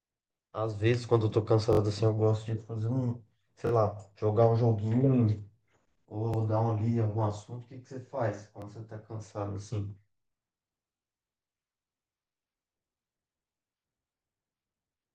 às vezes, quando eu tô cansado assim, eu gosto de fazer um, sei lá, jogar um joguinho ou dar uma lida em algum assunto. O que que você faz quando você tá cansado assim?